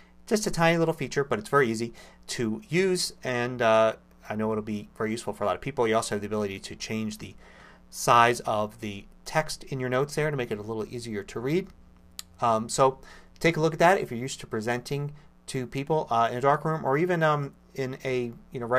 Just a tiny little feature but it's very easy to use and uh, I know it'll be very useful for a lot of people. You also have the ability to change the size of the text in your notes there to make it a little easier to read. Um, so take a look at that if you're used to presenting to people uh, in a dark room or even um, in a you know